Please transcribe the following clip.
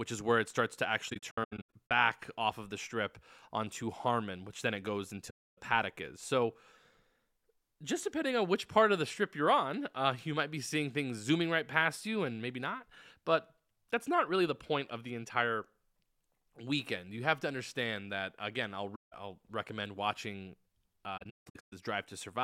which is where it starts to actually turn back off of the strip onto Harmon, which then it goes until paddock is. So just depending on which part of the strip you're on, uh, you might be seeing things zooming right past you and maybe not. But that's not really the point of the entire weekend. You have to understand that, again, I'll, re- I'll recommend watching uh, Netflix's Drive to Survive,